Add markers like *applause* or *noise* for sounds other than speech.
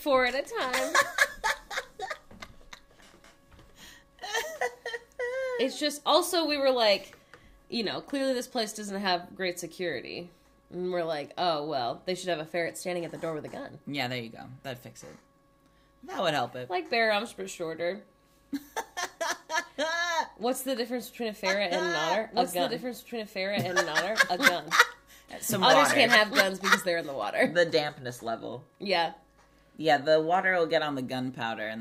four at a time. *laughs* it's just also we were like, you know, clearly this place doesn't have great security. And we're like, oh, well, they should have a ferret standing at the door with a gun. Yeah, there you go. That'd fix it. That would help it. Like Bear Arms, but shorter. *laughs* What's the difference between a ferret and an otter? A gun. *laughs* Some Otters water. can't have guns because they're in the water. The dampness level. Yeah. Yeah, the water will get on the gunpowder and